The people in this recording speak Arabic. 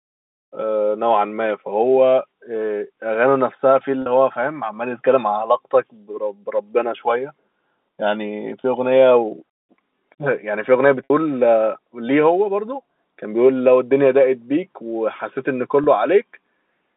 آه نوعا ما فهو آه اغانيه نفسها في اللي هو فاهم عمال يتكلم عن علاقتك برب بربنا شويه يعني في اغنيه يعني في اغنيه بتقول آه، ليه هو برضو كان بيقول لو الدنيا ضاقت بيك وحسيت ان كله عليك